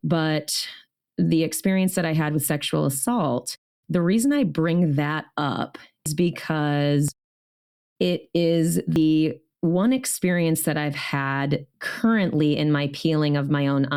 but the experience that I had with sexual assault, the reason I bring that up is because it is the one experience that I've had currently in my peeling of my own